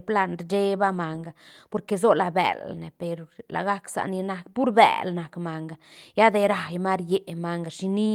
deplan rsheba manga porque solo bël ne per lagaac sa ni nac bel nac manga lla de raí manga rié manga shinish